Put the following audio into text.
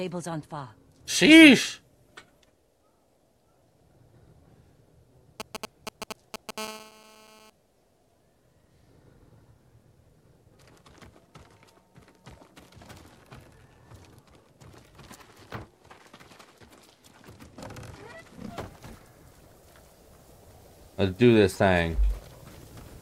stables aren't far. Sheesh. Let's do this thing.